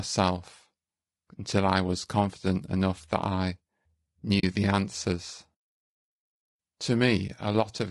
myself until I was confident enough that I knew the answers. To me, a lot of